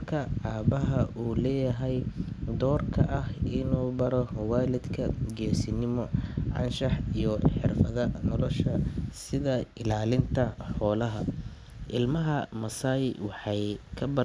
halka aabaha uu leeyahay doorka ah inuu baro wiilka geesinimo, anshax iyo xirfadaha nolosha sida ilaalinta xoolaha. Ilmaha Masai waxay ka